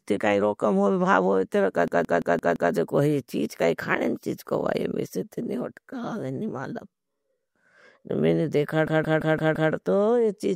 ते काई रोकम होगी भाव होगी।